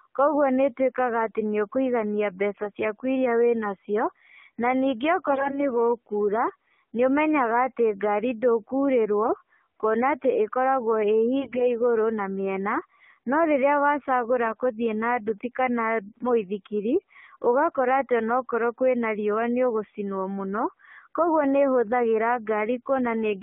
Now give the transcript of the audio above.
koguo nĩtuĩkaga atĩ nĩũkũigania mbeca ciaku iria wĩnacio, na ningĩ okorwo nĩgũkura, nĩũmenyaga atĩ ngari ndũkurĩrwo, kuona atĩ ĩkoragwo ĩ hinge igũrũ na mĩena, no rĩrĩa wacagũra kũthiĩ na ndũthi kana mũithikiri, ũgakora atĩ onokorwo kwĩna riua nĩũgũcinwo mũno, koguo nĩhũthagĩra ngai kuona